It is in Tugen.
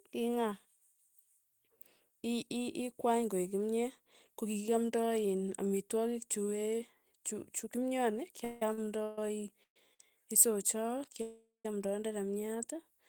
ing'aa, i- i- ikwany koeek kimyet, kokikiamndai in amitwogik chuee chu chu kimyoni keamndai isocho, keamndai nderemiat,